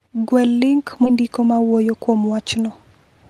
Gwel link ndiko ma wuoyo kuom wachno.